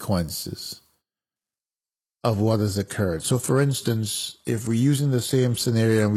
consequences of what has occurred. So, for instance, if we're using the same scenario and